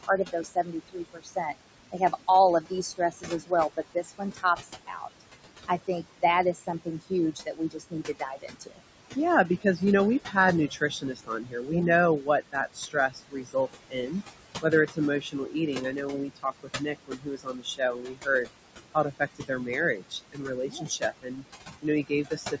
part of those 73%, they have all of these stresses as well, but this one tops out. I think that is something huge that we just need to dive into. Yeah, because you know, we've had nutritionists on here. We yeah. know what that stress results in, whether it's emotional eating. I know when we talk with Nick when he was on the show and we heard how it affected their marriage and relationship. Yes. And, you know, he gave the